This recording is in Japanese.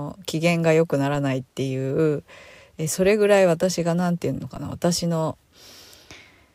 機嫌が良くならないっていうえそれぐらい私が何て言うのかな私の